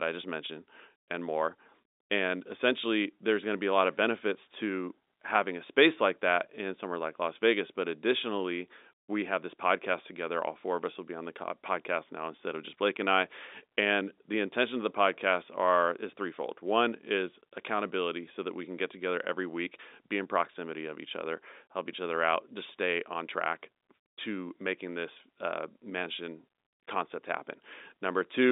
I just mentioned and more. And essentially, there's going to be a lot of benefits to having a space like that in somewhere like Las Vegas. But additionally, we have this podcast together. All four of us will be on the co- podcast now instead of just Blake and I. And the intention of the podcast are is threefold. One is accountability, so that we can get together every week, be in proximity of each other, help each other out, just stay on track to making this uh, mansion concept happen. Number two